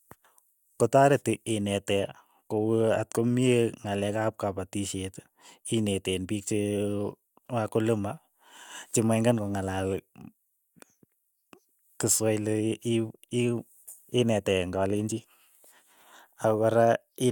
kotaret ii- inete ko uu atkomye ng'alek ap kapatishet, ineteen piik che wakulima, chi maing'en ko ng'alal kiswaili ii- i- inetee eng' kolenjin, ak koraa